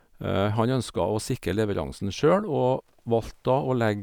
Han ønska å sikre leveransen sjøl, og valgte da å legge